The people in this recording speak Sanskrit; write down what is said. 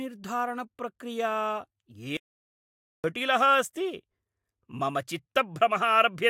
करनिर्धारणप्रक्रिया जटिलः अस्ति, मम चित्तभ्रमः आरभ्यते!